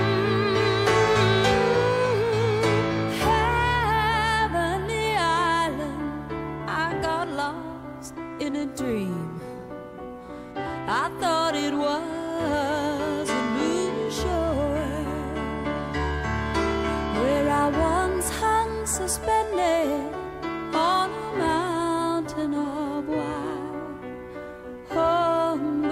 dream. I thought it was a new shore where I once hung suspended on a mountain of wire, hung